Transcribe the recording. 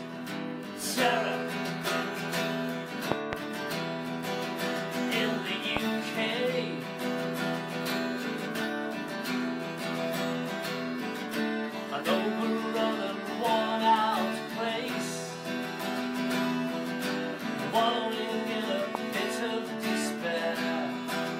waste. Sarah. overrun and worn out place.